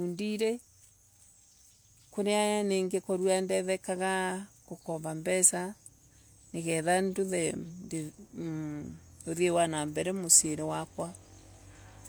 ikunduri kuria ningekorwa ndethekaga gukora mbesa nigetha nduthe uthii wa nambere musiiri wakwa